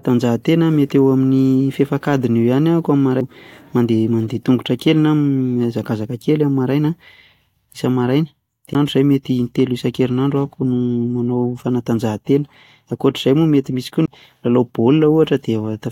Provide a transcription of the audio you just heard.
Fanatanjahantena mety eo amin'ny fahefankadiny eo ihany ahako am'maraina mandeha mandeha tongotra kely na m- mihazakazaka kely am'maraina, isa-maraina. De herinandro zay mety intelo isan-kerinandro ahako no manao fantanjahantena, ankoatr'izay moa mety misy koa lalao baolina ohatra de efa